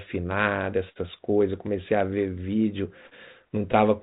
afinar, dessas coisas. Comecei a ver vídeo não estava